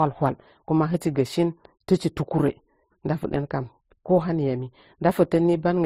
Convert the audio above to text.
hwalhwal kuma hɨchigə shin tɨchi tukuro nda viɗər kam kohaniyami nda fətənni bandagakin